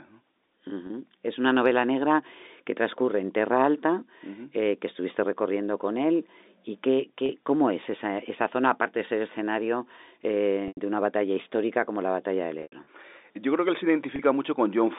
Es una novela negra que transcurre en Terra Alta, eh, que estuviste recorriendo con él. ¿Y que, cómo es esa, zona, aparte de ser escenario de una batalla histórica como la batalla del Ebro? Yo creo que él se identifica mucho con John